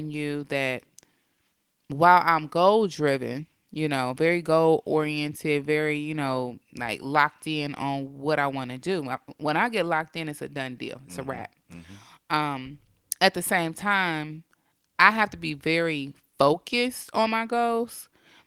in you that while i'm goal driven you know, very goal oriented, very, you know, like locked in on what I want to do. When I get locked in, it's a done deal, it's mm-hmm. a wrap. Mm-hmm. Um, at the same time, I have to be very focused on my goals